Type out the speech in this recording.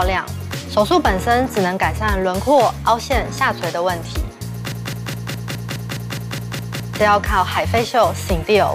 亮。手术本身只能改善轮廓凹陷、下垂的问题，是要靠海飞秀 Syndeo